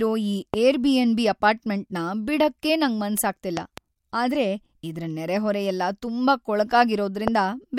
ಈ ಏರ್‌ಬಿ.ಎನ್.ಬಿ. ಅಪಾರ್ಟ್ಮೆಂಟ್‌ನ ಬಿಡಕ್ಕೇ ನಂಗ್ ಮನ್ಸಾಗ್ತಿಲ್ಲ, ಆದ್ರೆ ಇದ್ರ ನೆರೆಹೊರೆಯೆಲ್ಲ ತುಂಬಾ ಕೊಳಕಾಗಿರೋದ್ರರಿಂದ